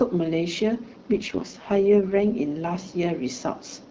Malaysia which was higher ranked in last year's results